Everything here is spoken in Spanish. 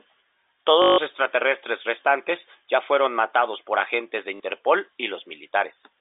Todos extraterrestres restantes ya fueron matados por agentes de Interpol y los militares.